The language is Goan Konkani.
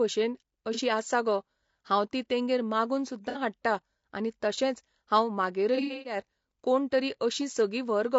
भशेन अशीं आसा गो हांव ती तेंगेर मागून सुद्दां हाडटा आनी तशेंच हांव म्हागेरय येयल्यार कोण तरी अशीं सगी व्हर